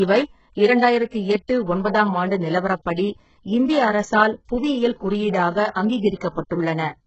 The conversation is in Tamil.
இவை இரண்டாயிரத்தி எட்டு ஒன்பதாம் ஆண்டு நிலவரப்படி இந்திய அரசால் புவியியல் குறியீடாக அங்கீகரிக்கப்பட்டுள்ளன.